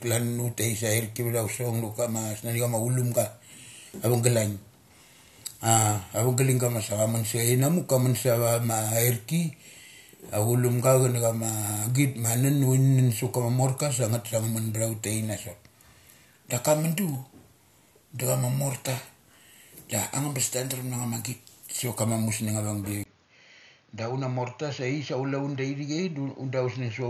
klan ut ta ithik sa airki su va usochong va kama snani chama chulumga ava galaing. A ava gailinga ga masa cha munsa chain na muk, ka mun sa va ma airki aculumga chana chama git ma nun, uthi nun suavaka morka da ngatha sa nga mun btha ut taithik an sot. Daka mundu da chama morta da angabes tandrem na nga ma git savat kama musnung avung biavik. Da una morta saithik sa chule unda ithichai do undausnung sava